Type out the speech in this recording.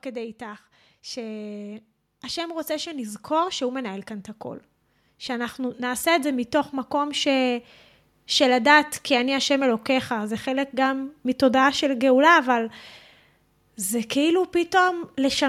כדי איתך, שהשם רוצה שנזכור שהוא מנהל כאן את הכל. שאנחנו נעשה את זה מתוך מקום ש... של לדעת כי אני השם אלוקיך, זה חלק גם מתודעה של גאולה, אבל זה כאילו פתאום לשנות